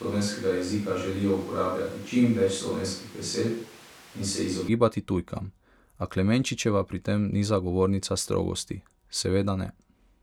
slovenskega jezika želijo uporabljati čim več slovenskih besed in se izogibati tujkam, a Klemenčičeva pri tem ni zagovornica strogosti: 'Seveda ne.